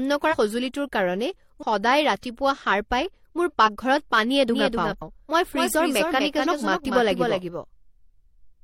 নকৰা সঁজুলিটোৰ কাৰণে সদায় ৰাতিপুৱা সাৰ পাই মোৰ পাকঘৰত পানী এডোঙা পাওঁ! মই ফ্ৰিজৰ মেকানিক এজনক মাতিব লাগিব।